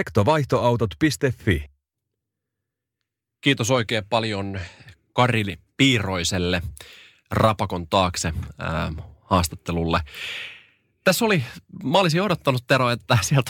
Sektovaihtoautot.fi Kiitos oikein paljon Karili Piiroiselle Rapakon taakse. Ähm, haastattelulle. Tässä oli, mä olisin odottanut Tero, että sieltä